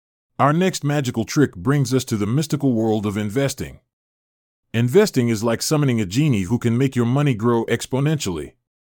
Our next magical trick brings us to the mystical world of investing. Investing is like summoning a genie who can make your money grow exponentially.